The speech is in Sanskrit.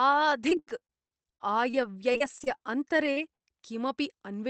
हा धिक्। आयव्ययस्य अन्तरे किमपि